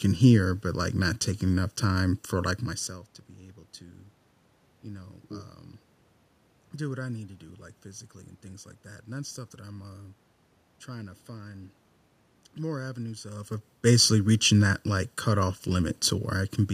here but like not taking enough time for like myself to be able to you know mm. um do what i need to do like physically and things like that and that's stuff that i'm uh, trying to find more avenues of of basically reaching that like cutoff limit to where I can be